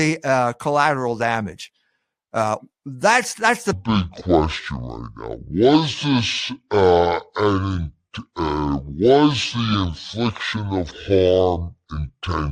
uh, collateral damage? Uh, that's that's the big question right now. Was this uh, an uh, was the infliction of harm intentional,